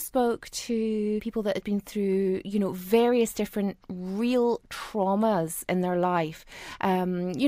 spoke to people that had been through, you know, various different real traumas in their life. Um, you